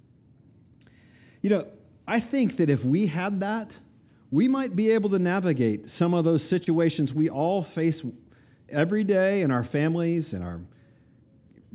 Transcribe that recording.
You know, I think that if we had that, we might be able to navigate some of those situations we all face every day in our families, in our